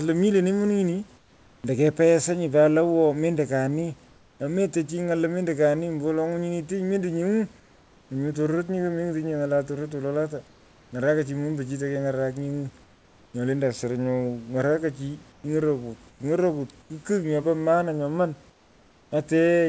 loo mi lenee monung’inii. ento kepayasanyi pat lo mendo owoo ko anii oa meto chi ng’al lo mendo ko anii ombowolo nyinyinetenyi ny’ala tororot wolo lata. nyaraka chi mombo chi teke ny’arakinyeng’u nyo lentan soro nyo wow. Ng’araka chi ny’orokut. ng’orokut ki kigh nyopo maana nyoman ataye